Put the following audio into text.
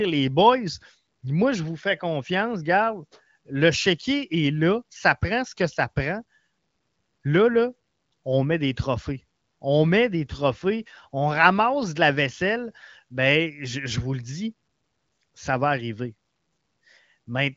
les boys, moi, je vous fais confiance, garde, le chéquier est là, ça prend ce que ça prend. Là, là, on met des trophées. On met des trophées, on ramasse de la vaisselle. Ben, je, vous le dis, ça va arriver.